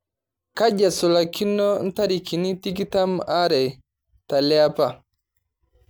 kaji esulakino ntarikini tikitam aare teleapa